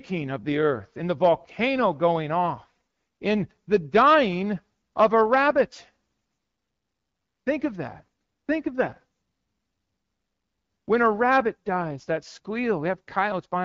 of the earth, in the volcano going off, in the dying of a rabbit. Think of that. Think of that. When a rabbit dies, that squeal, we have coyotes behind